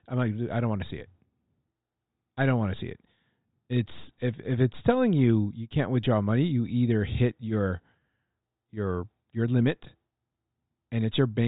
I'm like I don't want to see it. I don't want to see it it's if if it's telling you you can't withdraw money, you either hit your your your limit and it's your bank